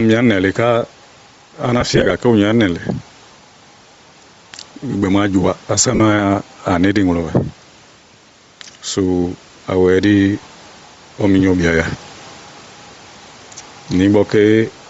mì ánìmɛ̀ lèe ká á nà fíà gàké ù nyo ánìnɛ̀ lèe ìnì màaké jɔà ása ú náa ni ìɖì ŋlɔwɛ sò awu ɛɖí ɔmi nì nyobìà ya ŋì ígbɔké